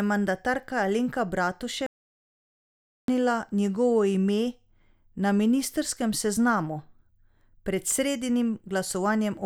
mandatarka Alenka Bratušek ohranila njegovo ime na ministrskem seznamu pred sredinim glasovanjem o